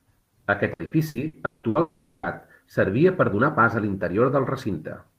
Aquest edifici, actualment aïllat, servia per donar pas a l'interior del recinte.